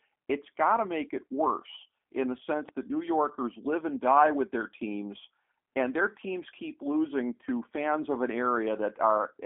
It's got to make it worse in the sense that New Yorkers live and die with their teams, and their teams keep losing to fans of an area that are